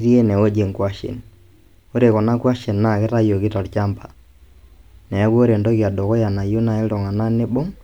ketii enewueji inkuashen ore kuna kuashen naa keitayioki tolchamba neeku ore entoki nayieu naaji iltung'anak neibung